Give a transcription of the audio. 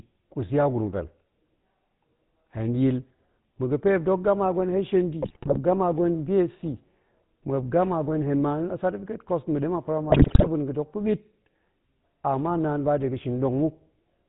ƙus yagurum vel. hen yil. ma̱ ga̱ fe muop dok gama gwen hnd, muop gama gwen bsc, muop gama, hen maan a certificate course, ma̱ ɗem a gwen primary seven ga̱ dok pa̱ɓit, ama naan ba de ga̱n shin ɗong muk,